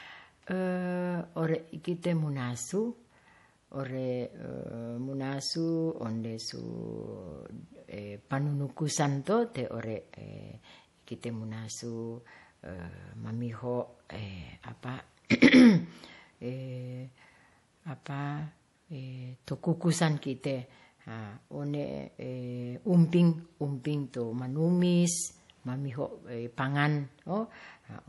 ore' ikite munasu, ore' munasu ondesu panunukusan to te ore' kite munasu mamiho' to kukusan kite haa one unting, umping tu manumis mamiho pangan to